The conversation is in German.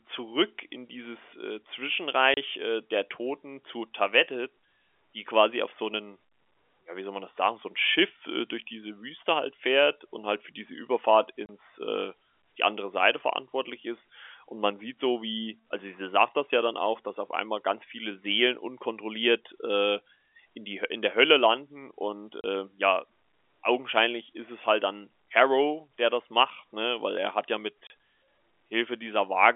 zurück in dieses äh, Zwischenreich äh, der Toten zu Tavettet, die quasi auf so einen, ja, wie soll man das sagen, so ein Schiff durch diese Wüste halt fährt und halt für diese Überfahrt ins die andere Seite verantwortlich ist. Und man sieht so, wie, also sie sagt das ja dann auch, dass auf einmal ganz viele Seelen unkontrolliert in, die, in der Hölle landen und ja, augenscheinlich ist es halt dann Harrow, der das macht, ne? weil er hat ja mit Hilfe dieser Waage,